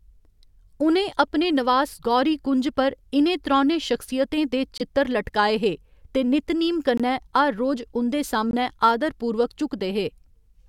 उ'नें अपने नवास गौरी कुंज पर इ'नें त्रौनें शख्सियतें दे चित्तर लटकाए हे ते नित नीम कन्नै हर रोज उं'दे सामनै आदरपूर्वक झुकदे हे।